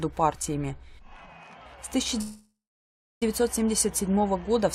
партиями. С 1977 года в